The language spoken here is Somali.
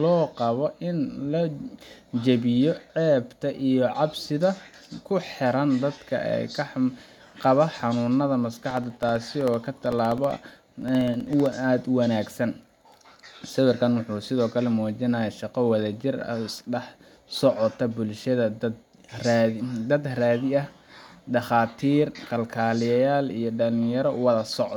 loo qabo in la jebiyo ceebta iyo cabsida ku xeeran dadka qaba xanuunnada maskaxda, taasoo ah tallaabo aad u wanaagsan. Sawirka wuxuu sidoo kale muujinayaa shaqo wadajir ah oo ka dhex socota bulshada – dad rayid ah, dhakhaatiir, kalkaaliyeyaal iyo dhallinyaro wada socda